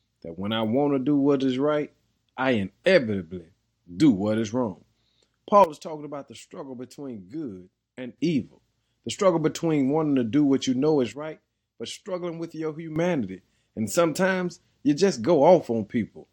that when I want to do what is right, I inevitably do what is wrong. Paul is talking about the struggle between good and evil, the struggle between wanting to do what you know is right, but struggling with your humanity. And sometimes you just go off on people.